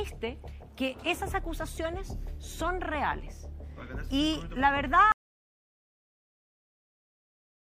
asumiste que esas acusaciones son reales. Y la verdad